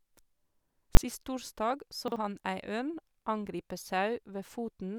Sist torsdag så han ei ørn angripe sau ved foten